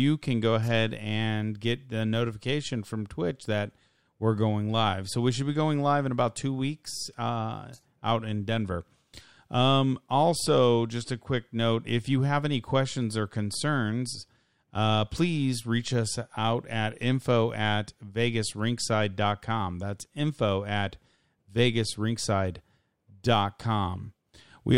you can go ahead and get the notification from Twitch that we're going live. So we should be going live in about two weeks uh, out in Denver. Um, also, just a quick note if you have any questions or concerns, uh, please reach us out at info at vegasrinkside.com. That's info at vegasrinkside.com. We